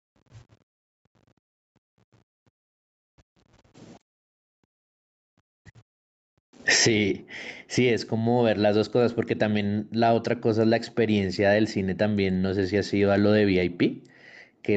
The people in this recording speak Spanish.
Sí, sí, es como ver las dos cosas, porque también la otra cosa es la experiencia del cine también, no sé si has ido a lo de VIP, que